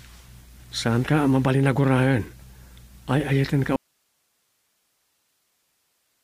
Saan ka mabalinagurayan? Ay ayatan ka Noon,